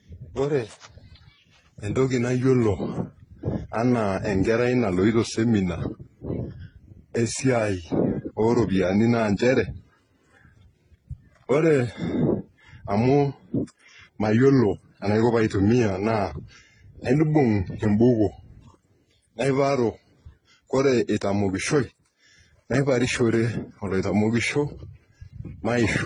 Ore. entok nayiolo anaa enkerai naloito semina esiai oo ropiyiani naa nchere. ore amu mayiolo enaiko pee itumie naibung ebuku, ore itaparishoi, naiparishire olaitamokisho,